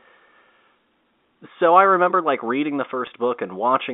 so I remember like reading the first book and watching